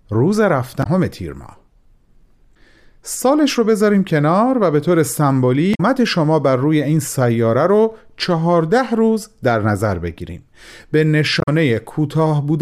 روز رفتن چهاردهم تیر ماه سالش رو بذاریم کنار و به طور سمبولیک اقامت شما بر روی این سیاره رو چهارده روز در نظر بگیریم به نشانه کوتاه